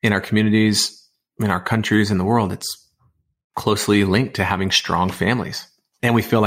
in our communities, in our countries, in the world, it's closely linked to having strong families. And we feel